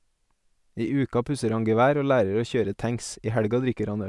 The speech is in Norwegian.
I uka pusser han gevær og lærer å kjøre tanks, i helga drikker han